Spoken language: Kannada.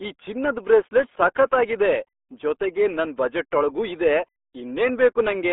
ಈ ಚಿನ್ನದ್ ಬ್ರೇಸ್ಲೆಟ್ ಸಖತ್ತಾಗಿದೆ, ಜೊತೆಗೆ ನನ್ ಬಜೆಟ್ಟೊಳ್ಗೂ ಇದೆ, ಇನ್ನೇನ್ ಬೇಕು ನಂಗೆ!